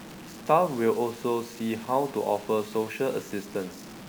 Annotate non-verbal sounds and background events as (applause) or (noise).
staff will also see how to offer social assistance (noise)